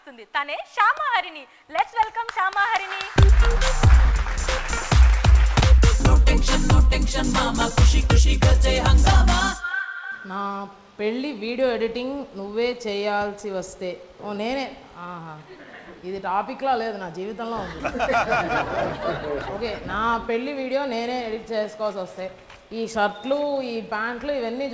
తనే శ్యామహరిని let's welcome శ్యామహరిని నా పెళ్ళి వీడియో ఎడిటింగ్ నువ్వే చేయాల్సి వస్తే ఓ నేనే ఆహా ఇది టాపిక్లా లేదు నా జీవితంలో ఉంది ఓకే నా పెళ్ళి వీడియో నేనే ఎడిట్ చేసుకోవాల్సి వస్తే ఈ షర్ట్లు ఈ ప్యాంట్లు ఇవన్నీ